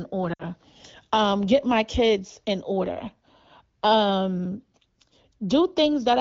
order, um, get my kids in order. Um, do things that